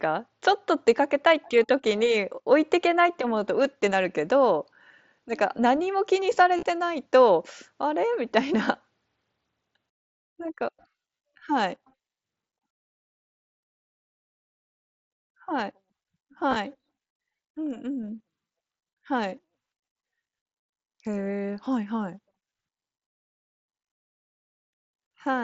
かちょっと出かけたいっていう時に、置いてけないって思うと、うってなるけど、なんか、何も気にされてないと、あれ？みたいな。なんかはい、はい、はい。うんうん。はい。へえ、はいはい。は